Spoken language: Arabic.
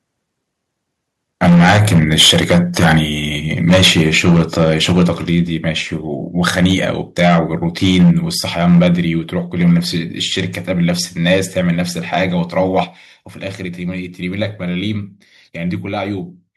انا معاك ان الشركات يعني ماشي شغل ت- شغل تقليدي ماشي و- وخنيقة وبتاع والروتين والصحيان بدري وتروح كل يوم نفس الشركة تقابل نفس الناس تعمل نفس الحاجة وتروح وفي الاخر يترمي لك ملاليم يعني دي كلها عيوب